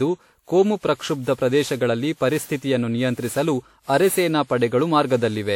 ಕೋಮು ಪ್ರಕ್ಷುಬ್ಧ ಪ್ರದೇಶಗಳಲ್ಲಿ ಪರಿಸ್ಥಿತಿಯನ್ನು ನಿಯಂತ್ರಿಸಲು ಅರೆಸೇನಾ ಪಡೆಗಳು ಮಾರ್ಗದಲ್ಲಿವೆ.